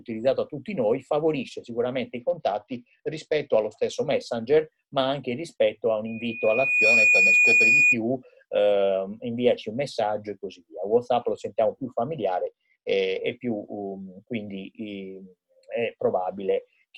utilizzato da tutti noi, favorisce sicuramente i contatti rispetto allo stesso Messenger, ma anche rispetto a un invito all'azione come scopri di più, eh, inviaci un messaggio e così via. WhatsApp lo sentiamo più familiare e, e più, um, quindi eh, è probabile